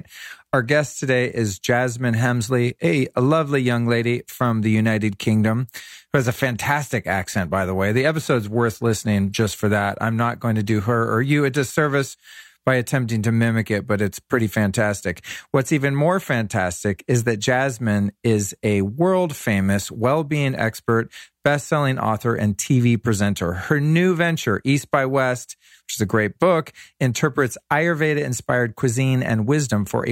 Our guest today is Jasmine Hemsley, a, a lovely young lady from the United Kingdom who has a fantastic accent, by the way. The episode's worth listening just for that. I'm not going to do her or you a disservice by attempting to mimic it, but it's pretty fantastic. What's even more fantastic is that Jasmine is a world famous well being expert, best-selling author and TV presenter. Her new venture, East by West, which is a great book, interprets Ayurveda-inspired cuisine and wisdom for a